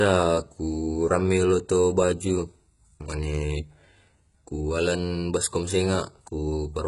Biasa ku rammi lo to baju mane, kualan baskom senga. Kuparokkoi